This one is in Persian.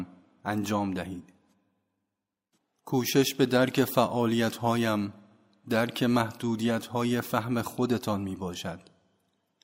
انجام دهید کوشش به درک فعالیت هایم درک محدودیت های فهم خودتان می باشد